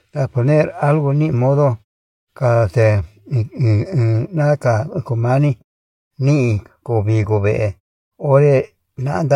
naguner anduu ni'i modo kandate i iin ndata ndukumari nii ko vinguo vee, onre nanda